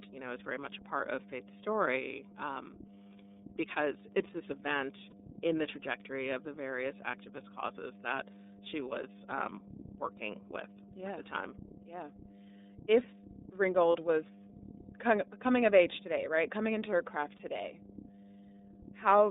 you know is very much a part of Faith's story um, because it's this event in the trajectory of the various activist causes that she was um, working with yeah. at the time. Yeah. If Ringgold was coming of age today, right? Coming into her craft today, how